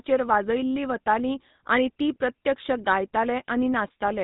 हाचेर वाजयल्ली वतालीं आनी तीं प्रत्यक्ष गायताले आनी नाचताले.